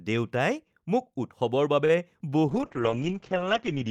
দেউতাই মোক উৎসৱৰ বাবে বহুত ৰঙীন খেলনা কিনি